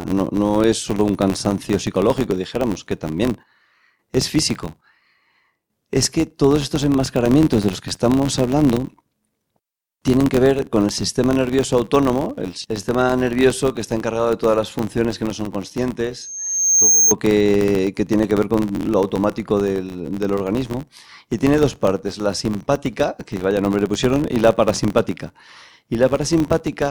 no, es solo un cansancio psicológico, dijéramos que también es físico. Es que todos estos enmascaramientos de los que estamos hablando tienen que ver con el sistema nervioso autónomo, el sistema nervioso que está encargado de todas las funciones que no son conscientes, todo lo que, tiene que ver con lo automático del, organismo. Y tiene dos partes, la simpática, que vaya nombre le pusieron, y la parasimpática. Y la parasimpática